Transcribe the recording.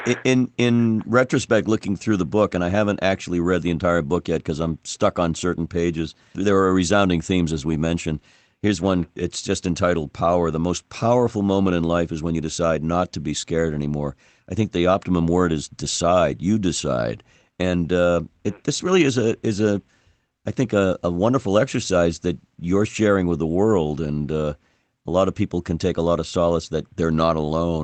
in in retrospect, looking through the book, and I haven't actually read the entire book yet because I'm stuck on certain pages. There are resounding themes, as we mentioned. Here's one, it's just entitled Power. The most powerful moment in life is when you decide not to be scared anymore. I think the optimum word is decide. You decide. And uh, it, this really is a, is a I think, a, a wonderful exercise that you're sharing with the world. And uh, a lot of people can take a lot of solace that they're not alone.